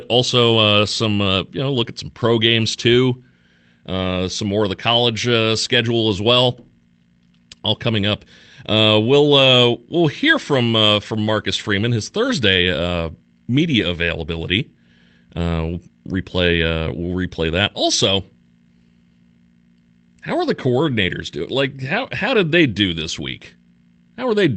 Also, uh, some uh, you know, look at some pro games too. Uh, some more of the college uh, schedule as well. All coming up. Uh, we'll uh, we'll hear from from Marcus Freeman his Thursday media availability. we'll replay we'll replay that. Also, how are the coordinators doing? Like how how did they do this week? How are they